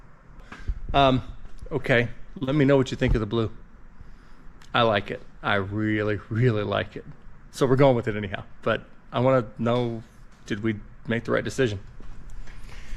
Um, okay, let me know what you think of the blue. I like it. I really, really like it. So we're going with it anyhow. But I want to know did we make the right decision?